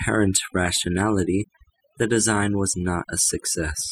apparent rationality, the design was not a success.